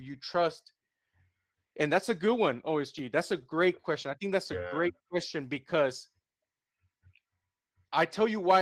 you trust and that's a good one osg that's a great question i think that's a yeah. great question because i tell you why